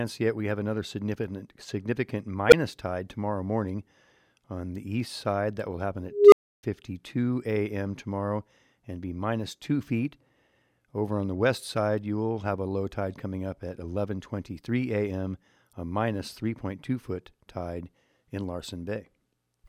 yet, we have another significant significant minus tide tomorrow morning on the east side. That will happen 10:52 a.m. tomorrow and be minus 2 feet. Over on the west side, you will have a low tide coming up at 11:23 a.m., a minus 3.2 foot tide in Larsen Bay.